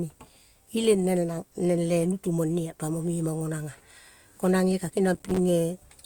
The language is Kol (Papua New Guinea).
ileng lel nang gemang, nel eh nutu mone ah. Pa mo me mong onang ah. Ko nang ge ka keniong ping eh